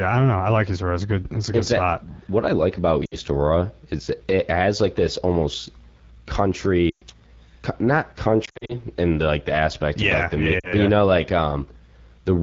I don't know. I like East Aurora. It's a good it's a good spot. what I like about East Aurora is it has like this almost country not country in the, like the aspect of yeah, like the yeah, yeah, you know like um the